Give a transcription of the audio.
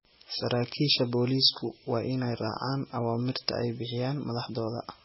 Saraakiisha booliisku waa inay raacaan awaamiirta ay bixiyaan madaxdooda.